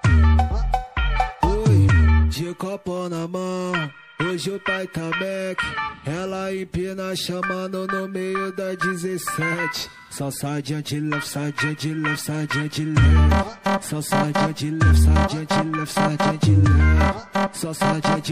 Oi, de copo na mão. Hoje o pai tá Mac, ela empina chamando no meio da 17. Só sai de left, sai de left, sai de left. Só sai de left, sai de left, sai de left. Só sai de,